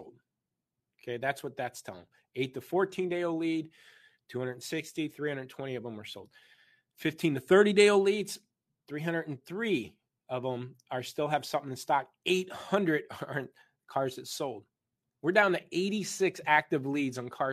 Okay. That's what that's telling. Eight to 14 day old lead, 260, 320 of them are sold. 15 to 30 day old leads, 303 of them are still have something in stock. 800 aren't cars that sold. We're down to 86 active leads on cars